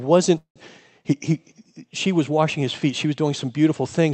wasn't, he, he, she was washing his feet. She was doing some beautiful things,